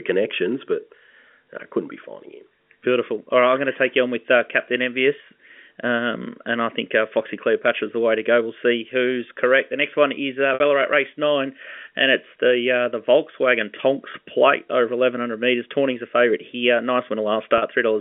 connections, but I uh, couldn't be finding him. Beautiful. All right, I'm going to take you on with uh, Captain Envious. Um, and I think uh, Foxy Cleopatra is the way to go. We'll see who's correct. The next one is uh, Ballarat Race 9, and it's the uh, the Volkswagen Tonks Plate over 1,100 metres. Tawning's a favourite here. Nice winner last start,